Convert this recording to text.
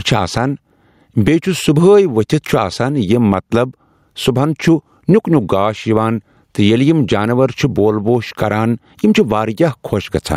چھِ آسان بیٚیہِ چھُس صبحے ؤتھِتھ چھِ آسان یِم مطلب صبُحن چھُ نیُک نیُک گاش یِوان تہٕ ییٚلہِ یِم جانور چھِ بول بوش کَران یِم چھِ واریاہ خۄش گژھان۔